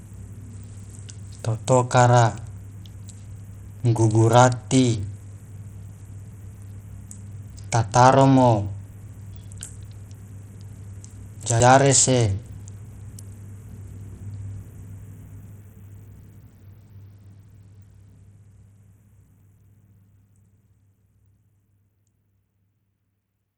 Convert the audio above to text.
Totokara gugurati tataromo jajarese